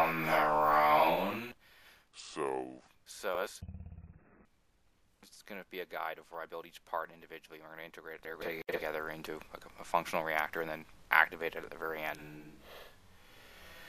their own. So... So this it's going to be a guide of where I build each part individually. We're going to integrate it together into a, a functional reactor and then activate it at the very end.